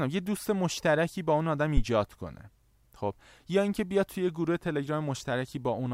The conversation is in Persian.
میدونم یه دوست مشترکی با اون آدم ایجاد کنه خب یا اینکه بیاد توی گروه تلگرام مشترکی با اون